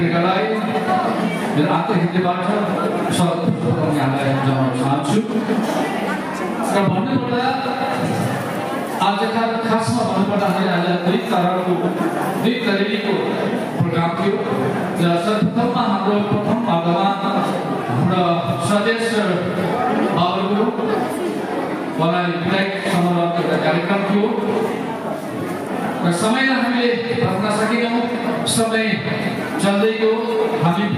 अतिथिवर्गलाई मेरो आन्तरिकबाट सर्वप्रथम यहाँलाई जनाउन चाहन्छु र भन्नुपर्दा आजका खासमा भन्नुपर्दा हामीले आज दुई तरहको दुई तरिको प्रोग्राम थियो र सर्वप्रथममा हाम्रो प्रथम भागमा हाम्रो स्वदेश बाबुको मलाई विधायक समारोहको एउटा कार्यक्रम थियो र समयलाई हामीले भन्न सकेनौँ समय चल्दै गयो हामी